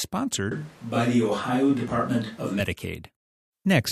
sponsored by the Ohio Department of Medicaid. Next,